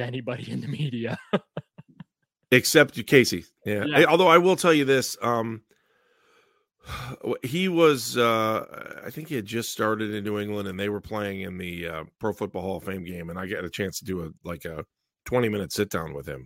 anybody in the media, except you, Casey. Yeah. yeah. Although I will tell you this, um, he was uh, i think he had just started in new england and they were playing in the uh, pro football hall of fame game and i got a chance to do a like a 20 minute sit down with him